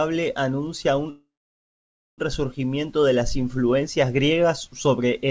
notable anuncia un resurgimiento de las influencias griegas sobre